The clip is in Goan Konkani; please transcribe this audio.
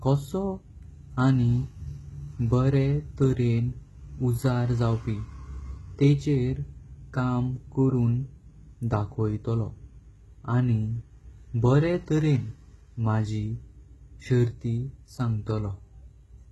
कसें आनी बरेम तर्‍हेन उजर जावपी। तेचेर काम करून ढाळ्होतलो आनी बारे तर्‍हेन मजी शर्तीं सांगतलो।